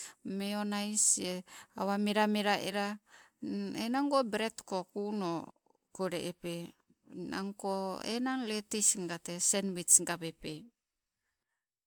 meionais ie awa mela mela ela, enang go bret ko kunno kole epee ninangko enang letis nga te senwits gawepe.